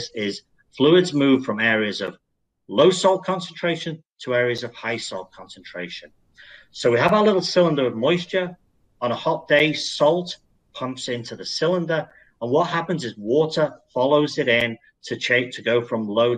is fluids move from areas of low salt concentration to areas of high salt concentration. So we have our little cylinder of moisture. On a hot day, salt pumps into the cylinder, and what happens is water follows it in to, to go from low